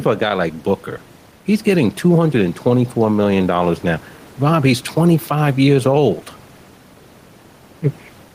for a guy like Booker. He's getting $224 million now. Rob, he's 25 years old.